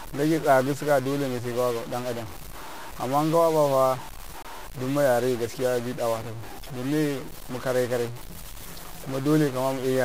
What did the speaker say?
n ɗ age jira sukaya dolene seka wakau ɗ ana ɗ am amma inka wabayafa ɗ umma yane mukare kare kuma ɗ ole kama mu'yai